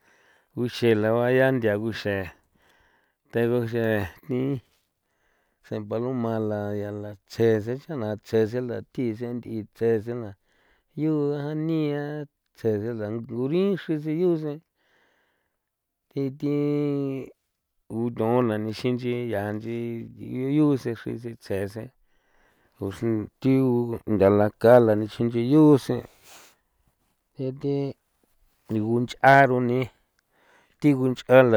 Nguxe la ba ya nthia nguxe te guxe jni sen paloma la yaa la tsje se ncha' na tsje se la thi se nth'i tsje se la yu a nia tsje se la nguri chrin xi yu sen thi thi guthon la nixin nchi ya nchi yu sen chri xi yu tsje sen o xr thigu nda la kala nixin nchi yu sen e the thigu nch'a rune thigu nch'a la